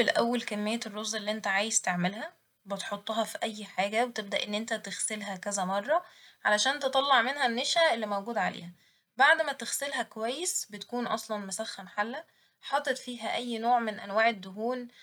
الأول كمية الرز اللي انت عايز تعملها ، بتحطها في أي حاجة وتبدأ ان انت تغسلها كذا مرة علشان تطلع منها النشا اللي موجود عليها ، بعد ما تغسلها كويس بتكون اصلا مسخن حلة حاطط فيها أي نوع من أنواع الدهون